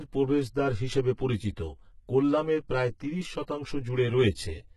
প্রবেশদ্বার হিসাবে পরিচিত, কোল্লামের প্রায় তিরিশ শতাংশ জুড়ে রয়েছে।